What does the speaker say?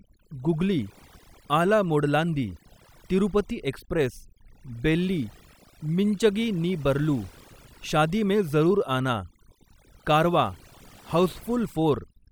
googly, आला मोडलांदी, Tirupati Express, Belli, Minchagi Nee Baralu, Shaadi Mein Zaroor Aana, Karwaan, Housefull four